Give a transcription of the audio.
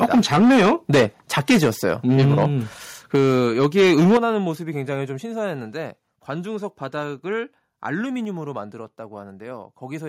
조금 작네요. 네, 작게 지었어요. 음. 일부러. 그 여기에 응원하는 모습이 굉장히 좀 신선했는데 관중석 바닥을 알루미늄으로 만들었다고 하는데요. 거기서